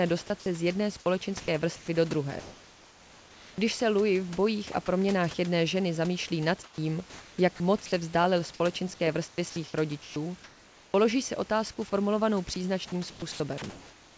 dostat se z jedné společenské vrstvy do druhé. Když se Louis v bojích a proměnách jedné ženy zamýšlí nad tím, jak moc se vzdálil společenské vrstvě svých rodičů, položí se otázku formulovanou příznačným způsobem –